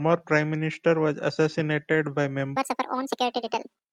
Prime Minister was assassinated by members of her own security detail.